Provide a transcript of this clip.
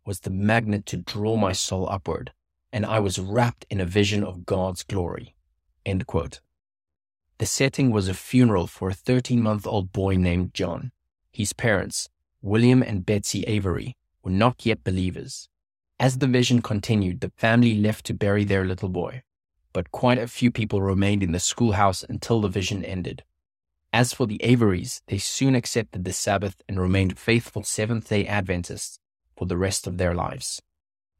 was the magnet to draw my soul upward, and I was wrapped in a vision of God's glory. The setting was a funeral for a 13 month old boy named John. His parents, William and Betsy Avery, were not yet believers. As the vision continued, the family left to bury their little boy but quite a few people remained in the schoolhouse until the vision ended. As for the Averys, they soon accepted the Sabbath and remained faithful Seventh day Adventists for the rest of their lives.